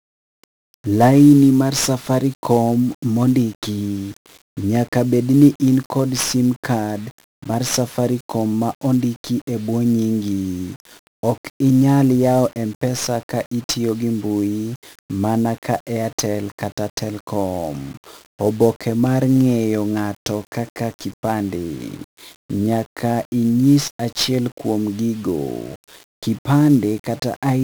Laini mar Safaricom mondiki: nyaka bed ni in kod sim card mar Safaricom ma ondiki ebwo nyingi. Ok inya yawo Mpesa ka itiyo gi mbui, mana ka Airtel kata Telkom. Oboke mar ng'eyo ng'ato kaka kipande: nyaka inyis achiel kuom gigo. Kipande kata ID